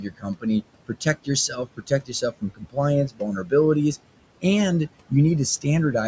your company, protect yourself, protect yourself from compliance, vulnerabilities, and you need to standardize